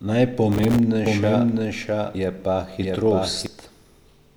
Najpomembnejša je pa hitrost.